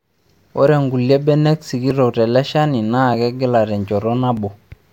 Ore nkulie benek sikitok teleshani naa kegila tenchoto nabo